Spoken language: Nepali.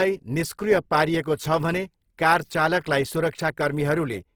निष्क्रिय पारिएको छ भने कार चालकलाई सुरक्षाकर्मीहरूले